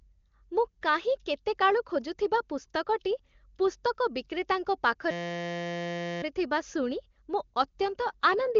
ମୁଁ କାହିଁ କେତେ କାଳୁ ଖୋଜୁଥିବା ପୁସ୍ତକଟି ପୁସ୍ତକ ବିକ୍ରେତାଙ୍କ ପାଖରେ ଥିବା ଶୁଣି ମୁଁ ଅତ୍ୟନ୍ତ ଆନନ୍ଦିତ